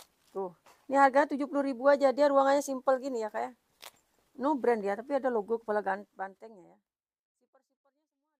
Tuh. Ini harga puluh ribu aja. Dia ruangannya simple gini ya kak ya. No brand ya. Tapi ada logo kepala bantengnya ya. Siper-sipernya semua